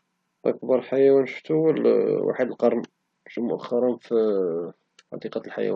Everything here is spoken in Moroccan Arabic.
اكبر حيوان شتو هو وحيد القرن شتو مؤخرا في حديقة الحيوان